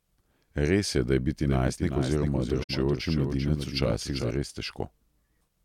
Res je, da je biti najstnik oziroma odraščajoči mladinec včasih zares težko.